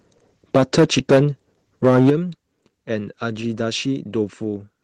Butter Chicken Ramyeon and Agedashi Dofu